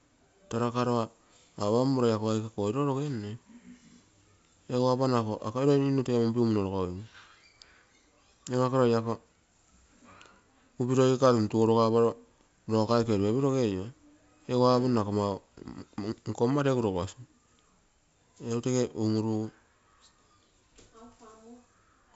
tarakaroa apam mmo lai ako aike ako oiro rogennei, egu apanno ako ako loi ninu temunpigu munno rogogim. Egu ako loi ako upuro ikoge tuntugu oroga aparo, "lo ako aike oiropepio regeio", egu apunno ako mau nkomma regu rogosi, egu tege un-urugu